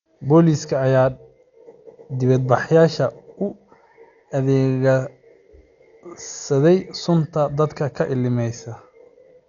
Booliiska ayaa dibadbaxayaasha u adeegsaday sunta dadka ka ilmeysiisa.